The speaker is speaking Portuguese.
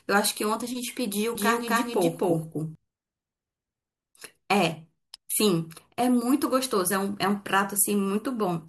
Eu acho que ontem a gente pediu carne de porco. É, sim, é muito gostoso, é um, é um prato assim muito bom.